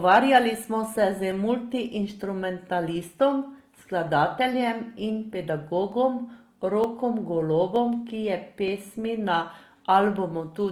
Pogovarjali smo se z multiinštrumentalistom, skladateljem in pedagogom Rokom Golobom, ki je pesmi na albumu